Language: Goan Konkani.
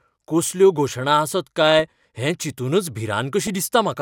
कसल्यो घोशणा आसत काय हें चिंतूनच भिरांत कशी दिसता म्हाका.